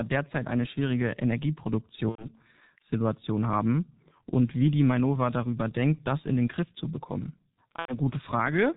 derzeit eine schwierige Energieproduktionssituation haben und wie die Mainova darüber denkt, das in den Griff zu bekommen. gute Frage,